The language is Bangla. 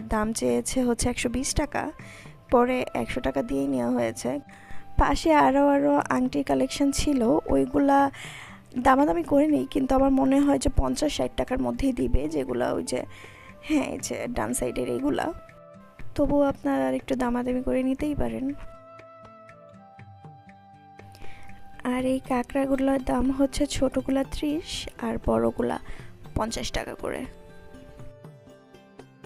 দাম চেয়েছে হচ্ছে একশো টাকা পরে একশো টাকা দিয়েই নেওয়া হয়েছে পাশে আরও আরও আংটির কালেকশন ছিল ওইগুলা দামাদামি করে নিই কিন্তু আমার মনে হয় যে পঞ্চাশ ষাট টাকার মধ্যেই দিবে যেগুলো ওই যে হ্যাঁ এই যে ডান সাইডের এগুলা তবুও আপনারা আর একটু দামাদামি করে নিতেই পারেন আর এই কাঁকড়াগুলোর দাম হচ্ছে ছোটোগুলা ত্রিশ আর বড়গুলা পঞ্চাশ টাকা করে